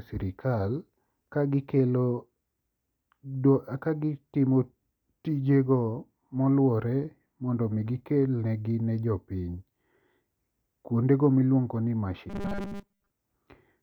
sirkal kagikelo kaka gitimo tijego moluwore mondo mi gikel ne jopiny kuondego miluongo ni mashinani.